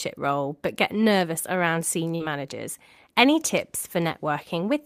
role, but get nervous around senior managers. Any tips for networking with